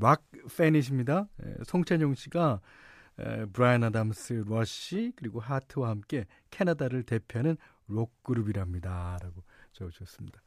락 팬이십니다. 에, 예, 송찬용 씨가 에, 브라이언 아담스, 러쉬 그리고 하트와 함께 캐나다를 대표하는 록 그룹이랍니다. 라고 적어주셨습니다.